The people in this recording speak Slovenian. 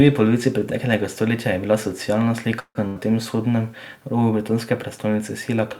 drugi polovici preteklega stoletja je bila socialna slika na tem vzhodnem robu britanske prestolnice sila